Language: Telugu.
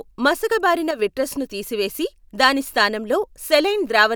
మసకబారిన విట్రస్ను తీసివేసి, దాని స్థానంలో సెలైన్ ద్రావణం